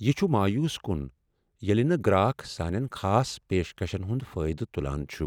یِہ چُھ مایوس کن ییلِہ نہٕ گراکھ سانین خاص پیشکشن ہنٛد فٲیدٕ تلان چھ